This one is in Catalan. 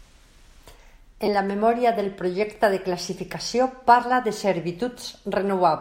En la memòria del projecte de classificació parla de servituds renovables.